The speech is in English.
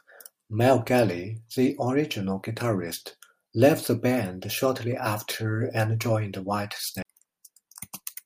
Mel Galley, the original guitarist, left the band shortly after and joined Whitesnake.